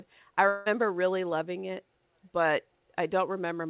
I remember really loving it, but I don't remember